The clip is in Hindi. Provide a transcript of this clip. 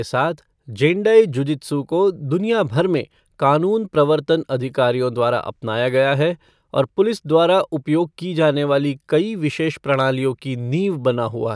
साथ, जेंडाई जुजित्सु को दुनिया भर में कानून प्रवर्तन अधिकारियों द्वारा अपनाया गया है और पुलिस द्वारा उपयोग की जाने वाली कई विशेष प्रणालियों की नींव बना हुआ